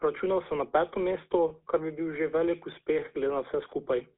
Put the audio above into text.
Računal sem na peto mesto, kar bi bil že velik uspeh glede na vse skupaj.